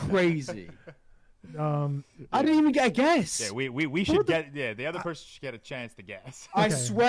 crazy. Um, I didn't even get a guess. Yeah, we, we, we should the, get. Yeah, the other person I, should get a chance to guess. I okay. swear